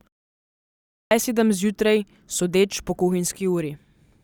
je sedem zjutraj, sodeč po kuhinjski uri.